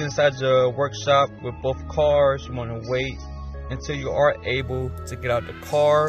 inside the workshop with both cars. You want to wait until you are able to get out the car.